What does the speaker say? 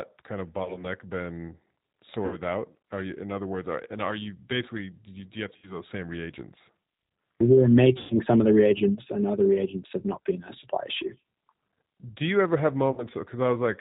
kind of bottleneck been sorted out? Are you, in other words, are, and are you basically do you, do you have to those same reagents? We're making some of the reagents, and other reagents have not been a supply issue do you ever have moments? Because I was like,